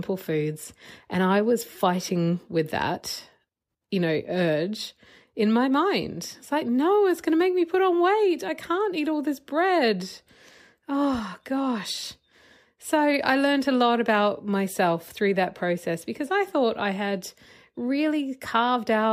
foods. And I was fighting with that, you know, urge in my mind. It's like, no, it's going to make me put on weight. I can't eat all this bread. Oh, gosh. So I learned a lot about myself through that process because I thought I had really carved